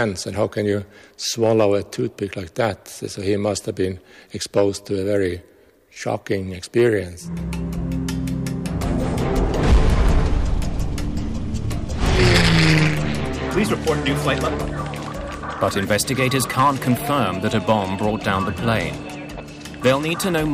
ends, and how can you swallow a toothpick like that? So he must have been exposed to a very shocking experience. Please report new flight level. But investigators can't confirm that a bomb brought down the plane. They'll need to know